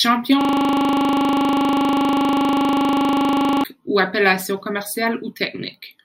Champion ou appellations commerciales ou techniques.